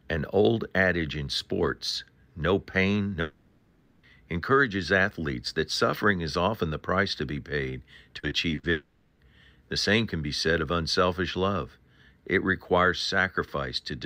An old adage in sports, no pain, no encourages athletes that suffering is often the price to be paid to achieve The same can be said of unselfish love. It requires sacrifice to